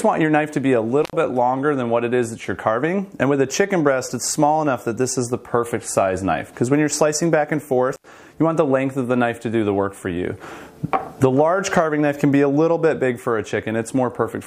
want your knife to be a little bit longer than what it is that you're carving. And with a chicken breast, it's small enough that this is the perfect size knife. Because when you're slicing back and forth, you want the length of the knife to do the work for you. The large carving knife can be a little bit big for a chicken. It's more perfect